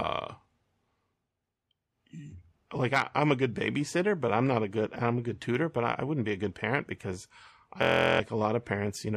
uh, like I, am a good babysitter, but I'm not a good, I'm a good tutor, but I, I wouldn't be a good parent because I'd like a lot of parents, you